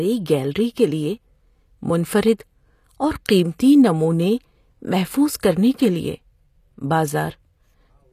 gallery کے لیے منفرد اور قیمتی نمونے محفوظ کرنے کے لیے بازار